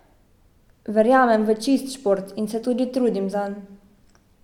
Verjamem v čist šport in se tudi trudim zanj.